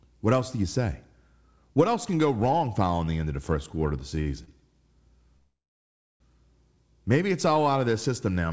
What else do you say? What else can go wrong following the end of the first quarter of the season? Maybe it's all out of their system now.